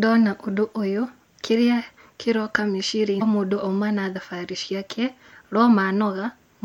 Ndona ũndũ ũyũ kĩrĩa kĩroka meciria-inĩ mũndũ auma na thabarĩ ciake no manoga